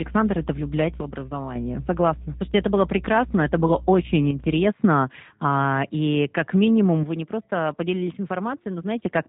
Александр, это влюблять в образование. Согласна. Слушайте, это было прекрасно, это было очень интересно. А, и как минимум вы не просто поделились информацией, но знаете, как